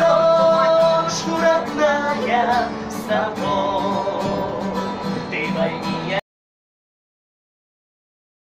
дорожку, родная, с тобой. Ты пойми, я